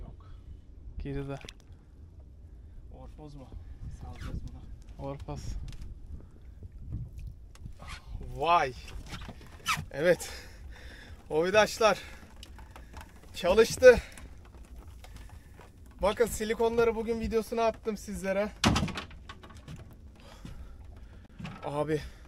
Yok. Geride. Orfoz mu? Salacağız bunu. Orfoz. Vay. Evet. Oydaşlar. Çalıştı. Bakın silikonları bugün videosuna attım sizlere. Abi.